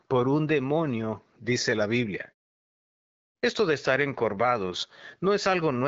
por un demonio, dice la Biblia. Esto de estar encorvados no es algo